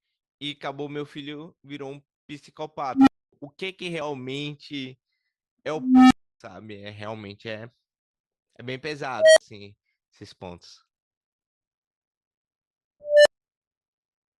e acabou meu filho virou um psicopata. o que que realmente é o sabe? É realmente é, é bem pesado assim esses pontos.